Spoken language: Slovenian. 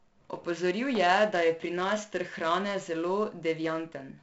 Opozoril je, da je pri nas trg hrane zelo devianten.